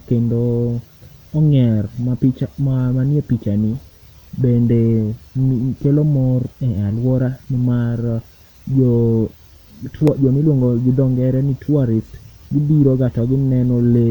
kendo ong'er ma picha, ma manie pichani bende kelo mor e alwora mar jo tua, jomiluongo gi dho ngere ni tourist. Gibiroga to gineno le